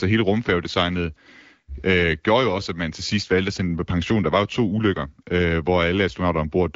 hele rumfærgedesignet, designet øh, gjorde jo også, at man til sidst valgte at sende dem på pension. Der var jo to ulykker, øh, hvor alle astronauter ombord